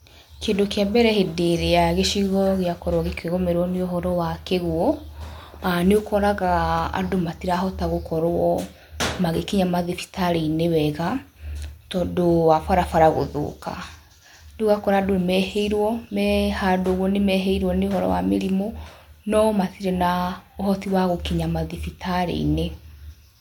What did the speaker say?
Kĩndũ kĩambere hĩndĩ ĩrĩa gĩcigo gĩakorwo gĩkĩgũmĩrwo nĩ ũhoro wa kĩguũ, nĩũkoraga andũ matirahota gũkorwo magĩkinya mathibitarĩ-inĩ wega tondũ wa barabara gũthũka. Rĩu ũgakora andũ mehĩirwo, me handũ ũguo nĩ mehĩirwo nĩ ũhoro wa mĩrimũ no matirĩ na ũhoti wa gũkinya mathibitarĩ-inĩ.